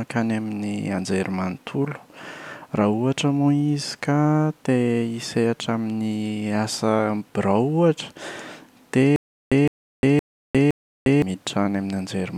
mankany amin’ny anjery manontolo. Raha ohatra moa izy ka te hisehatra amin’ny asa amin’ny birao ohatra dia miditra amin’ny anjery